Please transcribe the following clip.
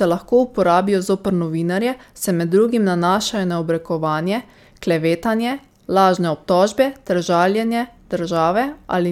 lahko uporabijo zoper novinarje, se med drugim nanašajo na obrekovanje, klevetanje, lažne obtožbe ter žaljenje države ali